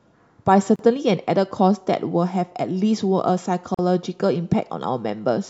but it's certainly an added cost that would have at least were a psychological impact on our members